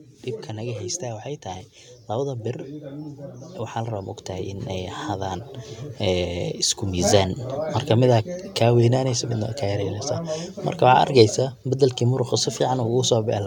dhibka naga haysto aya waxay tahay labada bir waxaa la rabaa maogtahay in ay ahadan ee isku mizaan marka mida kaa weynaneysa midna way kayaraneysa, marka waxad arkeysa bedelki muruq si fican uu kuguso bixi